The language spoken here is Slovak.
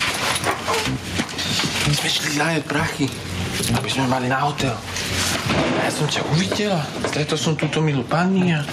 My sme šli zájať prachy, aby sme mali na hotel. A ja som ťa uvidela. Stretol som túto milú pani a...